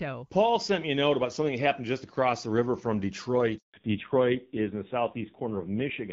Paul sent me a note about something that happened just across the river from Detroit. Detroit is in the southeast corner of Michigan.